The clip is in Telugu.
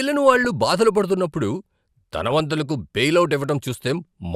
మిగిలినవాళ్ళు బాధలు పడుతున్నప్పుడు, ధనవంతులకు బెయిలవుట్ ఇవ్వటం చూస్తే